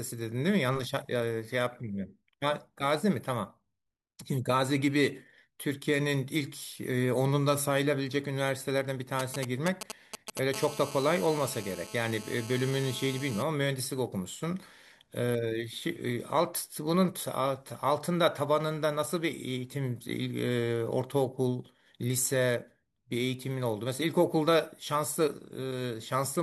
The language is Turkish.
dedin değil mi? Yanlış e, şey yapmıyorum. Ga- Gazi mi? Tamam. Şimdi Gazi gibi Türkiye'nin ilk e, onunda sayılabilecek üniversitelerden bir tanesine girmek öyle çok da kolay olmasa gerek. Yani e, bölümünün şeyini bilmiyorum ama mühendislik okumuşsun. E, şi- e, alt bunun t- alt- altında tabanında nasıl bir eğitim e, ortaokul, lise bir eğitimin oldu? Mesela ilkokulda şanslı e, şanslı